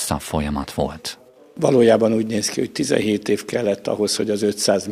folyamat volt. Valójában úgy néz ki, hogy 17 év kellett ahhoz, hogy az 500